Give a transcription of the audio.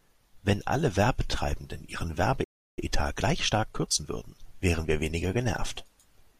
Wenn alle Werbetreibenden ihren Werbeetat gleich stark kürzen würden, wären wir weniger genervt.